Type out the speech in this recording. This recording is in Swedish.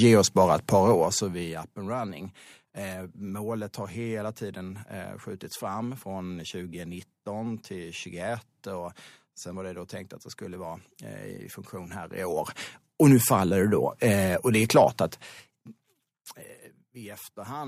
ge oss bara ett par år så vi är up and running. Eh, målet har hela tiden eh, skjutits fram från 2019 till 2021 och Sen var det då tänkt att det skulle vara eh, i funktion här i år. Och nu faller det då. Eh, och det är klart att eh, i efterhand